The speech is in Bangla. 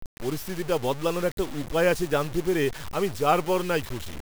পরিস্থিতিটা বদলানোর একটা উপায় আছে জানতে পেরে আমি যারপরনাই খুশি।